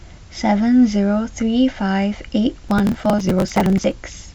seven zero three five eight one four zero seven six